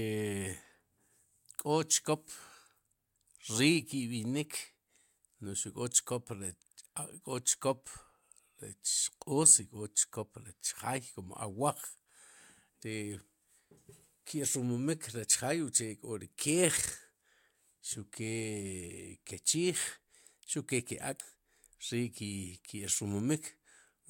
chkop nim kno'j, uche are ri trz'i' kum ri tz'i' ktijtaj rmal njel che ri kb'ixik si tqb'ij chu jun tz'i' katela'b'ik chu